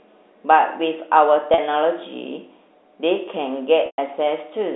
but with our technology they can get access to